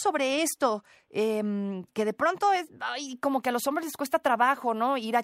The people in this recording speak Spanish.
sobre esto, em, que de pronto es, como que a los hombres les cuesta trabajo, ¿no? Ir a